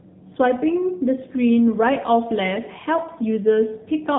swiping the screen right of left helps users pick out